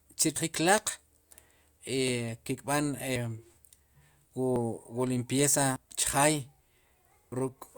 chu rch'ajik laq i kikb'an wu limpeza chjaay